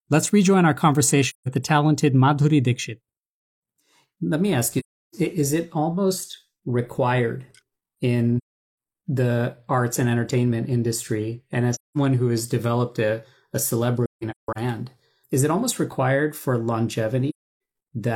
Let's rejoin our conversation with the talented Madhuri Dixit. Let me ask you Is it almost required in the arts and entertainment industry? And as someone who has developed a, a celebrity and a brand, is it almost required for longevity